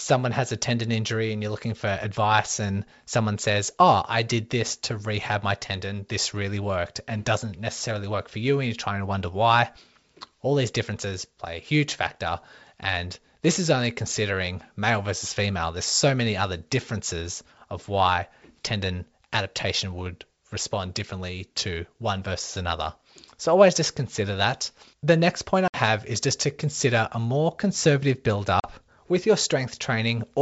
someone has a tendon injury and you're looking for advice and someone says, "Oh, I did this to rehab my tendon. This really worked." And doesn't necessarily work for you and you're trying to wonder why. All these differences play a huge factor and this is only considering male versus female. There's so many other differences of why tendon adaptation would respond differently to one versus another. So always just consider that. The next point I have is just to consider a more conservative build-up with your strength training